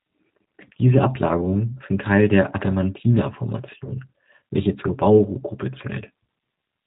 Diese Ablagerungen sind Teil der Adamantina-Formation, welche zur Bauru-Gruppe zählt.